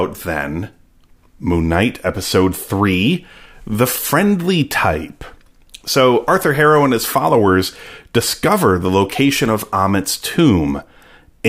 then Moon Knight episode three the friendly type. So Arthur Harrow and his followers discover the location of Amit's tomb.